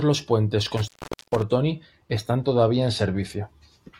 los puentes Toni están todavía en servicio.